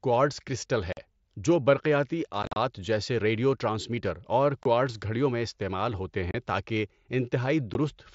quartz crystal ہے جو برقیاتی آلات جیسے ریڈیو ٹرانسمیٹر اور کوارٹز گھڑیوں میں استعمال ہوتے ہیں تاکہ انتہائی درست